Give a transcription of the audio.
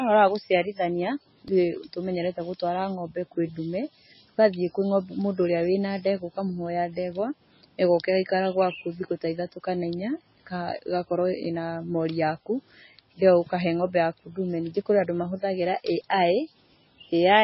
ũhoro wa gũciarithania, ithuĩ nĩ tũmenyerete gũtwara ng'ombe kwĩ ndume, ugathiĩ kwĩ mũndũ ũrĩa wĩ na ndegwa ũkamũhoya ndegwa, ĩgoka ĩgaikara gwaku thikũ ta ithatũ kana inya kana ĩgakorwo ĩ na mori yaku hĩndĩ ĩ yo ũkahe mori yaku ndume. Ningĩ kũrĩ andũ mahũthagĩra AI, AI